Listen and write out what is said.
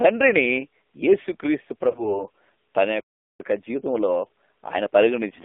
తండ్రిని యేసుక్రీస్తు ప్రభు తన యొక్క జీవితంలో ఆయన పరిగణించినట్లు